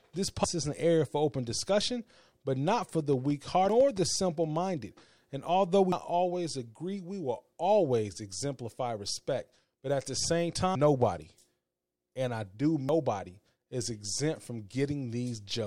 This podcast is an area for open discussion, but not for the weak hearted nor the simple minded. And although we not always agree, we will always exemplify respect. But at the same time, nobody, and I do mean nobody, is exempt from getting these